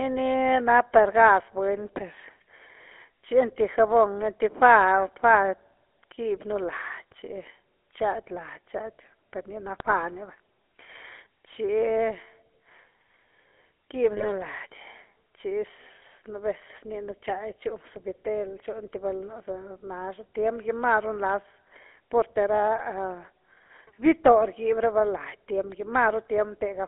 ni-ni na par gáz buny per, chi einty jabon einty fá-fá ckibnu lady chi chad lady chad per ni na fá ni va, chim quibnu lady chi nú vez chady, chuni suavitel chuni einty va nú ziga nax ni, tiem gy maru nlas purte ra bitoob rgib raba lady tiem gi, maru tiem, tega